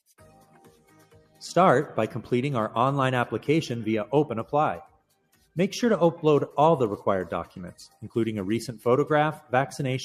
Start by completing our online application via Open Apply. Make sure to upload all the required documents, including a recent photograph, vaccination